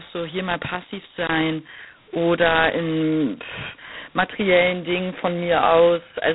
du hier mal passiv sein oder in pff, materiellen Dingen von mir aus.